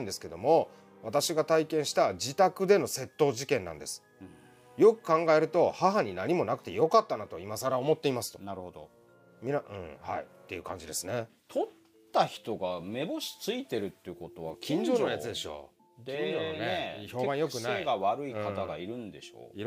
んですけども私が体験した自宅での窃盗事件なんです、よく考えると母に何もなくてよかったなと今更思っていますとなるほどみなうんはいっていう感じですね取った人が目星ついてるっていうことは近所のやつでしょで、ね、評判よくない。が悪い方がいるんでしょう、うん、い